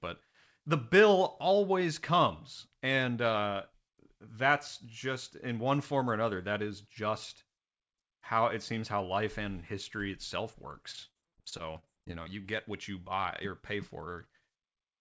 but the bill always comes and uh, that's just in one form or another that is just how it seems how life and history itself works so you know you get what you buy or pay for